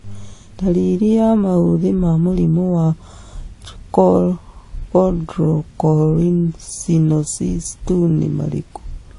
Ndariri na maũthĩ ma mũrimũ wa Chondrocalcinosis 2 nĩ marĩkũ?